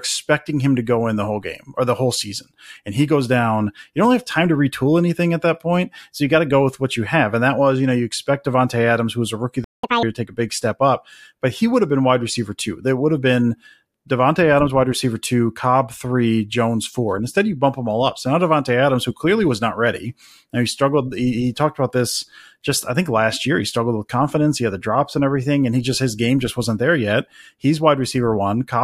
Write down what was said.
expecting him to go in the whole game or the whole season, and he goes down. You don't have time to retool anything at that point, so you got to go with what you have. And that was, you know, you expect Davante Adams, who was a rookie the prior year, to take a big step up, but he would have been wide receiver two. They would have been. Davante Adams, wide receiver two, Cobb three, Jones four, and instead you bump them all up. So now Davante Adams, who clearly was not ready, now he struggled. He, he talked about this just I think last year he struggled with confidence. He had the drops and everything, and he just his game just wasn't there yet. He's wide receiver one, Cobb